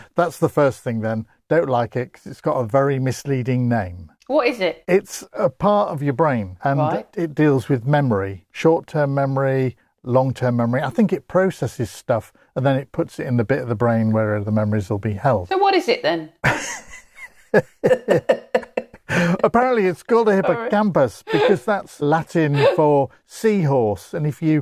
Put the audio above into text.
that's the first thing then. Don't like it because it's got a very misleading name. What is it? It's a part of your brain and right. it deals with memory, short term memory, long term memory. I think it processes stuff and then it puts it in the bit of the brain where the memories will be held. So, what is it then? Apparently, it's called a hippocampus because that's Latin for seahorse. And if you